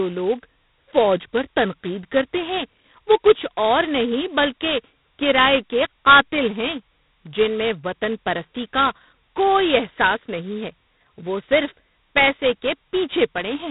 لوگ فوج پر تنقید کرتے ہیں وہ کچھ اور نہیں بلکہ کرایے کے قاتل ہیں جن میں وطن پرستی کا کوئی احساس نہیں ہے۔ وہ صرف پیسے کے پیچھے پڑے ہیں۔